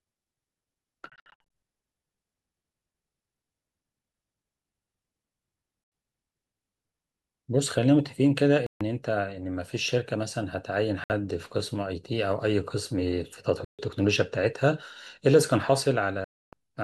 بص خلينا متفقين كده أنت إن ما فيش شركة مثلا هتعين حد في قسم أي تي أو أي قسم في تطوير التكنولوجيا بتاعتها إلا إذا كان حاصل على